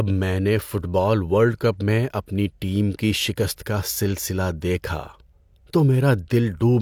میں نے football world cup میں اپنی ٹیم کی شکست کا سلسلہ دیکھا تو میرا دل ڈوبنے